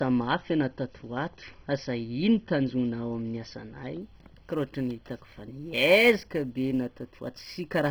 mafy ana tatoato asa ino tanjona amy asana i kara ohatrany hitako niezaka be ana tato ho ato tsy kara